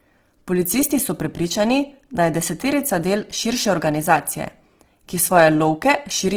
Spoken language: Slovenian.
Policisti so prepričani, da je deseterica del širše organizacije, ki svoje lovke širi